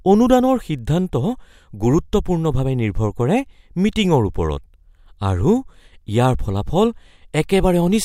অনুদানৰ সিদ্ধান্ত গুৰুত্বপূৰ্ণভাৱে নিৰ্ভৰ কৰে মিটিঙৰ ওপৰত আৰু ইয়াৰ ফলাফল একেবাৰে